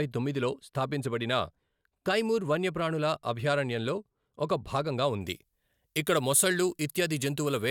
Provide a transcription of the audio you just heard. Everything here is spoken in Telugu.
తొమ్మిదిలో స్థాపించబడిన కైమూర్ వన్యప్రాణుల అభయారణ్యంలో ఒక భాగంగా ఉంది, ఇక్కడ మొసళ్ళు ఇత్యాది జంతువుల